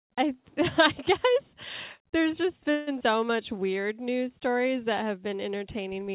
I I guess there's just been so much weird news stories that have been entertaining me